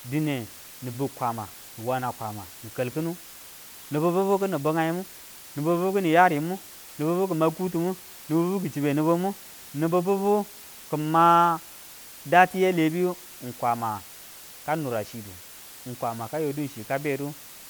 dine ni biu kwama ni wana kwama ni kalkinu, nibu bibu kini bingaimu nibu bibu kima yarimu nibu bibu kima kutumu nibu bibu ki chibe nibimu, nibu bibu. Kima dati ya lebi yu ng kwama ka nura chidu, ng kwama ka yodu chi bedu